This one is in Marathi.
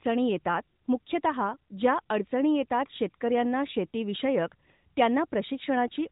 अडचणी येतात मुख्यतहा ज्या अडचणी येतात शेतकऱ्यांना शेतीविषयक त्यांना प्रशिक्षणाची